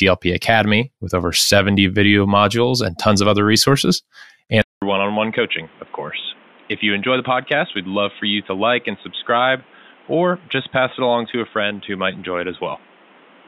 TLP Academy with over 70 video modules and tons of other resources, and through one on one coaching, of course. If you enjoy the podcast, we'd love for you to like and subscribe or just pass it along to a friend who might enjoy it as well.